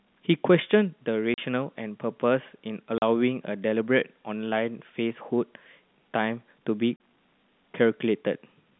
he questioned the rationale and purpose in allowing a deliberate online falsehood time to be circulated